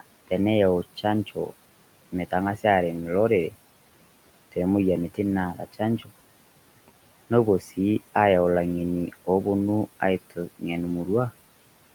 teneyau chaanjoo meetang'asi areem lorere te moyianitin naata chaanjoo, nopoo si ayau laing'eni oponu aiteng'ene murrua